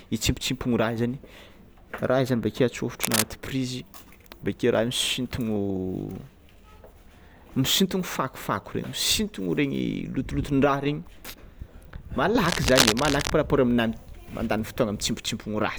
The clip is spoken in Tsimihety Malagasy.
hitsimpotsimpony raha io zany, raha io zany bakeo atsofotrinao agnaty prizy bakeo raha io sintogno- misintogno fakofako regny, misintogno regny lotolotondraha regny malaky zany malaky par rapport aminao mandany fotoagna mitsipotsipony raha